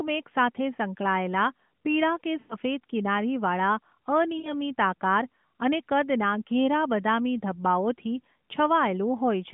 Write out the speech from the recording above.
એકમેક સાથે સંકળાયેલા પીળા કે સફેદ કિનારીવાળા અનિયમિત આકાર અને કદના ઘેરા બદામી ધબ્બાઓથી છવાયેલું હોય